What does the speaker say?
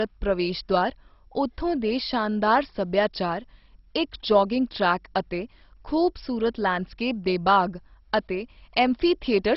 ਪ੍ਰਵੇਸ਼ ਦ੍ਵਾਰ ਉਥੋਂ ਦੇ ਸ਼ਾਨਦਾਰ ਸੱਭਿਆਚਾਰ, ਇਕ ਜਾਗਿੰਗ ਟ੍ਰੈਕ ਅਤੇ ਖੂਬਸੂਰਤ ਲੈਂਡਸਕੇਪ ਦੇ ਬਾਗ ਅਤੇ ਐਂਫੀਥੀਏਟਰ